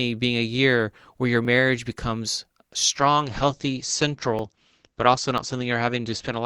being a year where your marriage becomes strong, healthy, central, but also not something you're having to spend a